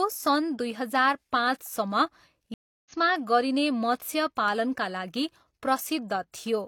सन् दुई हजार पाँचसम्म यसमा गरिने मत्स्यपालनका लागि प्रसिद्ध थियो।